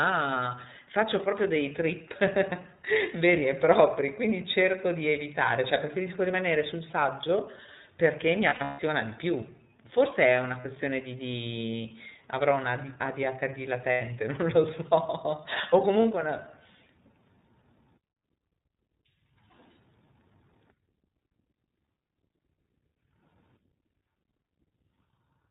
ma faccio proprio dei trip veri e propri, quindi cerco di evitare, cioè preferisco rimanere sul saggio perché mi appassiona di più. Forse è una questione di, di- avrò una ADHD latente, non lo so, o comunque una,